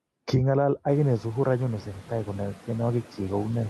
King'alal akinee Zuhura Yunus , en tai konai tyenwokik kyik kou nee